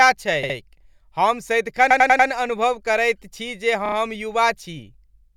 छैक। हम सदिखन अनुभव करैत छी जे हम युवा छी।